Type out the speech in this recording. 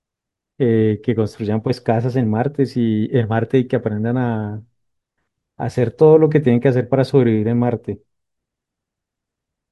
eh, que construyan, pues, casas en Marte y en Marte y que aprendan a, a hacer todo lo que tienen que hacer para sobrevivir en Marte.